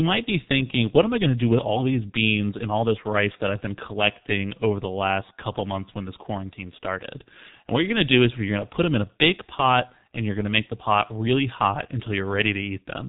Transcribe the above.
might be thinking, what am I going to do with all these beans and all this rice that I've been collecting over the last couple months when this quarantine started? And what you're going to do is you're going to put them in a big pot and you're going to make the pot really hot until you're ready to eat them.